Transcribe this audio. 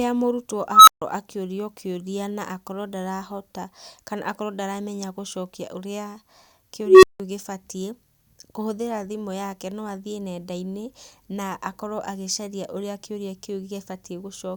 mũrutwo akĩũrio kĩũria na akorwo ndarahota, kana ndaramenya gũcokia ũrĩa kĩũria gĩbatie, kũhũthĩra thimũ yake no athiĩ nendainĩ, na akorwo agĩcaria ũrĩa kĩũria kĩu gĩbatie gũcokio.